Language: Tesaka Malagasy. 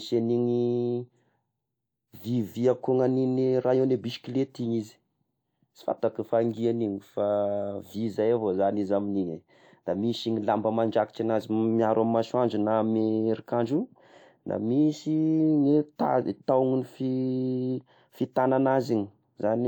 misy an'igny vy vy akoa na igny rayon agna bisikileta igny izy, sy fantako fangiha agn'iny fa vy izay avao zany izy amign'igny eh, da misy ny lamba mandrakotra agnazy miaro amy masoandro na miaro amy herik'andro io, da misy ny tady tahogny fi- fitagnàna azy igny izany